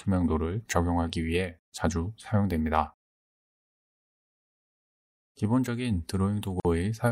투명도를 적용하기 위해 자주 사용됩니다. 기본적인 드로잉 도구의